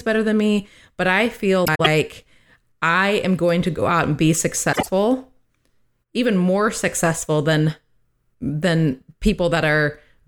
better than me. But I feel like I am going to go out and be successful, even more successful than than people that are